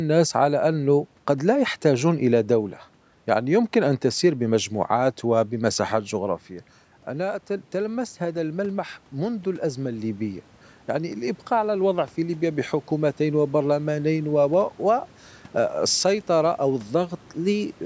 الناس على انه قد لا يحتاجون الى دوله يعني يمكن ان تسير بمجموعات وبمساحات جغرافيه انا تلمست هذا الملمح منذ الازمه الليبيه يعني الابقاء على الوضع في ليبيا بحكومتين وبرلمانين و او الضغط